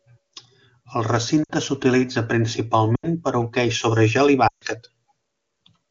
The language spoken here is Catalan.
El recinte s'utilitza principalment per a hoquei sobre gel i bàsquet.